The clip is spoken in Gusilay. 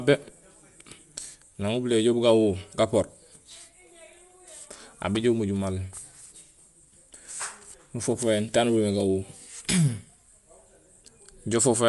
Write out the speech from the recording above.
naŋ ubilé éjoow bu gawu gapoor, aw béjoow umojuul maal nufofohéén taan uñúmé gawu. Ufofohéén